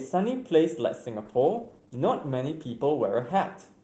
sunny place like Singapore not many people wear a hat